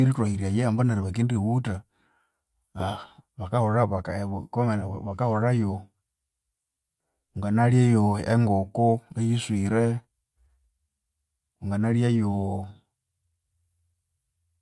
ebirithohire eyehe eribugha ambu nabu bakendighutha. bakahulayu wanginalyayu enkoko eyiswire, wanginalyayu